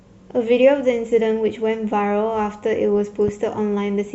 a video of the incident which went viral after it was posted online the